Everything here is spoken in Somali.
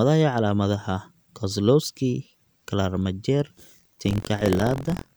iyo calaamadaha Kozlowski Celermajer Tinka cilaada?